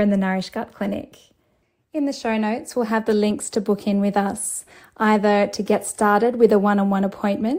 in the Nourish Gut Clinic. In the show notes, we'll have the links to book in with us, either to get started with a one on one appointment